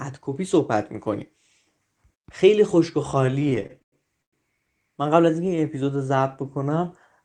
ادکوپی صحبت میکنیم خیلی خشک و خالیه من قبل از اینکه این اپیزود رو ضبط بکنم